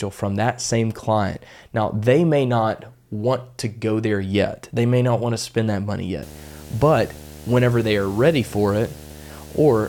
from that same client. Now, they may not want to go there yet, they may not want to spend that money yet, but whenever they are ready for it, or